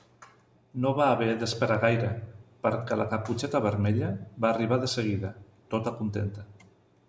No va haver d'esperar gaire, perquè la Caputxeta Vermella va arribar de seguida, tota contenta.